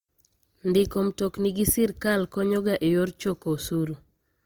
Ndiko mtokni gi sirkal konyo ga e yor choko osuru.